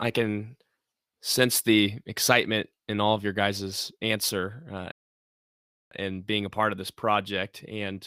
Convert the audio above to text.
I can sense the excitement in all of your guys' answer uh, and being a part of this project. And